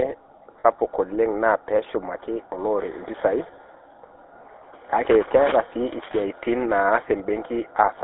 sapuk oleng naa peeshum impisai kake keeta sii isiatin naas embenki aasaki